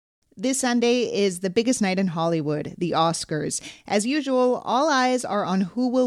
This Sunday is the biggest night in Hollywood, the Oscars. As usual, all eyes are on who will